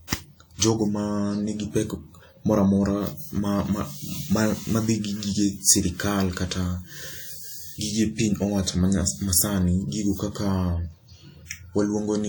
Jogo man kod pek moro amora madhi gi gige sirkal kata gige piny owacho manyasani waluongo ni